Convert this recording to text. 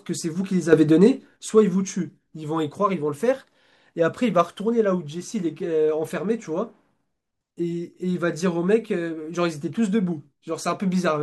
que c'est vous qui les avez donnés, soit ils vous tuent. Ils vont y croire, ils vont le faire. Et après, il va retourner là où Jesse il est euh, enfermé, tu vois. Et, et il va dire au mec, euh, genre ils étaient tous debout. Genre c'est un peu bizarre,